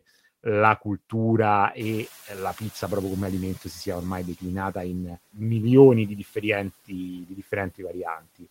la cultura e la pizza proprio come alimento si sia ormai declinata in milioni di differenti, di differenti varianti.